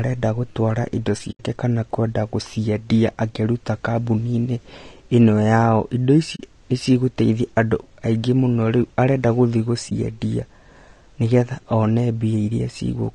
arenda gũtwara indo ciake kana kwenda gũciendia akĩruta kambũni-inĩ ĩyo yao, indo ici nĩ cigũteithia andũ aingĩ mũno , rĩu arenda gũthiĩ gũciendia, nĩgetha one mbica iria cigũka